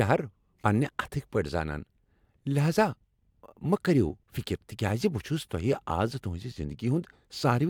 شہر پننہ اتھٕکۍ پٲٹھۍ زانان، لہذا مہٕ کٔرِو فِکر تِکیازِ بہ چُھس تۄہہ از تُہنزِ زندگی ہُند ساروٕے